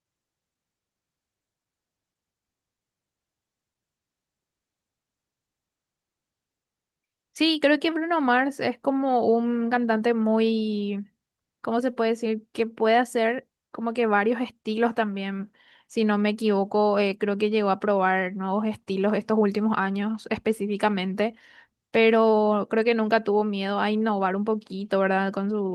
Sí, creo que Bruno Mars es como un cantante muy, ¿cómo se puede decir? Que puede hacer como que varios estilos también. Si no me equivoco, eh, creo que llegó a probar nuevos estilos estos últimos años específicamente, pero creo que nunca tuvo miedo a innovar un poquito, ¿verdad? Con su